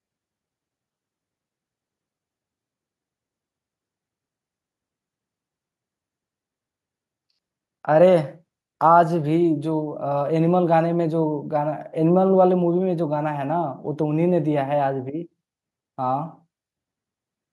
अरे आज भी जो एनिमल गाने में जो गाना एनिमल वाले मूवी में जो गाना है ना वो तो उन्हीं ने दिया है आज भी हाँ